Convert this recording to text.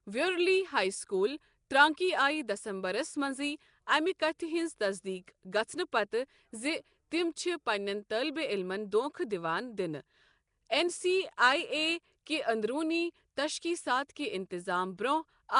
Waverley high school, Taranaki آیہِ دسمبرس منٛزٕے امہِ کتھِ ہٕنٛزِ تصدیق گژھنہٕ پتہٕ زِ تِم چھِ پننٮ۪ن طٲلبِ علمن دھوکہٕ دِوان دِنہٕ، این سی ای اے کہِ اندرونی تشخیصات کہِ انتظام برۅنٛہہ